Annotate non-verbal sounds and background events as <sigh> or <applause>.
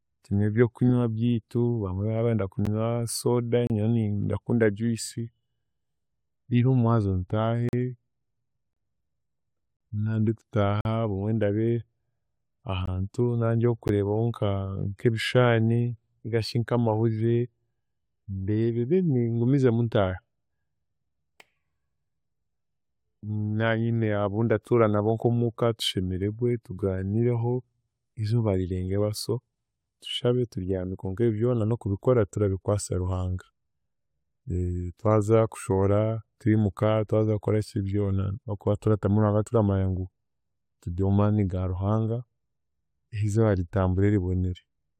tunywe eby’okunywa byitu bamwe babarenda kunywa sooda nyowe ni- ndakunda juice riiro omumwazo ntaahe nandikutaaha bumwe ndabe ahantu nandi ow'okureebaho nka nk’ebishaani ningashi nk’amahurire ndeebe then ngumizeme ntaahe, naanyine abu ndatuura nabo nk'omuuka tushemeregwe, tugaaniireho, izooba rirenge baso, tushabe tubyame konka ebyo byona n’okubikora turabikwasa Ruhanga <hesitation> twaza kushohora, twimuka twaza kukoraki byona n’okuba turatamu Ruhanga turamanya ngu turi omu maani ga Ruhanga izooba ritambure ribonere.